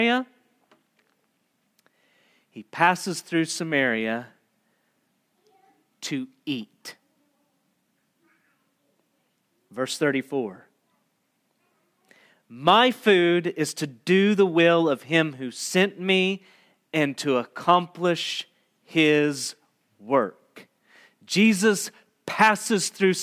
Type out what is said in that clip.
he passes through Samaria to eat. Verse 34 My food is to do the will of him who sent me and to accomplish his work. Jesus passes through